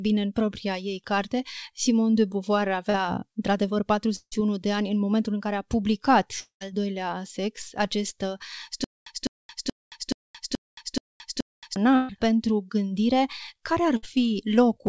bine în propria ei carte. Simone de Beauvoir avea într-adevăr 41 de ani în momentul în care a publicat al doilea sex, acest uh, studiu revoluționar pentru gândire, care ar fi locul